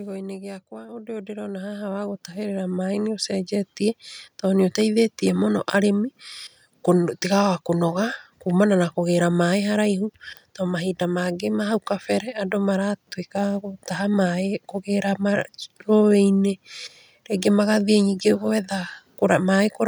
Gĩcigo-inĩ gĩakwa ũndũ ũyũ ndĩrona wa gũtahĩrĩra maĩ nĩ ũcenjetie, tondũ nĩ ũteithĩtie mũno arĩmi, magatuĩka a kũaga kũnoga, kumana na kũgĩra maĩ haraihu, tondũ mahinda mangĩ ma nahau kabere andũ maratuĩkaga a gũtaha maĩ na kũgĩra rũĩ-inĩ. Rĩngĩ magathiĩ gwetha maĩ